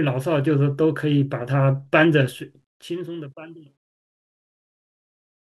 老少就是都可以把它搬着水，轻松的搬动。